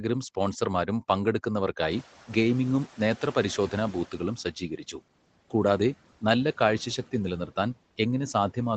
സ്പോൺസർമാരും പങ്കെടുക്കുന്നവർക്കായി ഗെയിമിംഗും നേത്രപരിശോധനാ ബൂത്തുകളും സജ്ജീകരിച്ചു, കൂടാതെ നല്ല കാഴ്ചശക്തി നിലനിർത്താൻ എങ്ങനെ സാധ്യമാകും